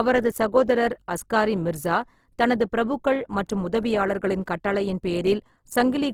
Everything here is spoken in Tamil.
அவரது சகோதரர் அஸ்காரி மிர்சா தனது பிரபுக்கள் மற்றும் உதவியாளர்களின் கட்டளையின் பேரில் சங்கிலிகளால்